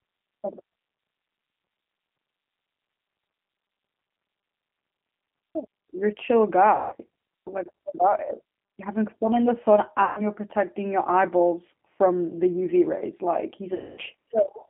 You're a chill guy. Like, what about it? You're having fun in the sun and you're protecting your eyeballs from the UV rays. Like, he's chill,